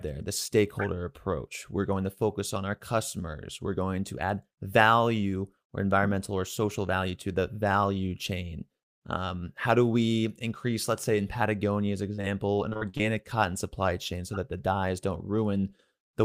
there the stakeholder approach we're going to focus on our customers we're going to add value or environmental or social value to the value chain um, how do we increase, let's say in Patagonia's example, an organic cotton supply chain so that the dyes don't ruin the